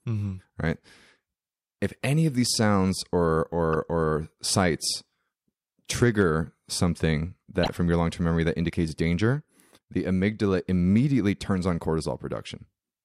mm-hmm. right? If any of these sounds or or or sights trigger something that from your long term memory that indicates danger, the amygdala immediately turns on cortisol production